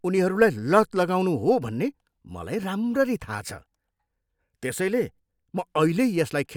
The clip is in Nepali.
उनीहरूलाई लत लगाउनु हो भन्ने मलाई राम्ररी थाहा छ, त्यसैले म अहिल्यै यसलाई